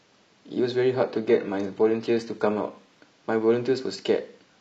it was very hard to get my volunteers to come out my volunteers were scared